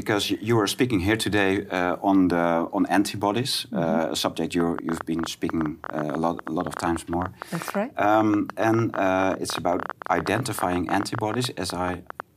because you are speaking here today uh, on the on antibodies, mm -hmm. uh, mm-hmm. a subject you you've been speaking uh, a lot a lot of times more. That's right. Um, and uh, it's about identifying antibodies, as I